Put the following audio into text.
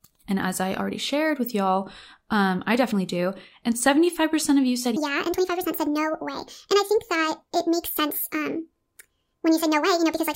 And as I already shared with y'all, um, I definitely do. And 75% of you said yeah, and 25% said no way. And I think that it makes sense um, when you say no way, you know, because like